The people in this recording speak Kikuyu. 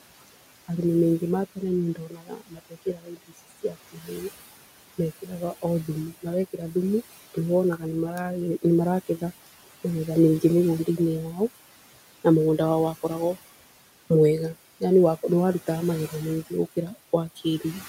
arĩmi maingĩ ma tene ndonaga matĩekĩraga indo ici cia kĩrĩũ mekĩraga othumu, na wekĩra thumu, nĩwonaga nĩmaraketha magetha maingĩ mĩgũndainĩ yao na mũgũnda wao wakoragwo mwega yaani nĩwarutaga magetha maingĩ gũkĩra wakĩrĩũ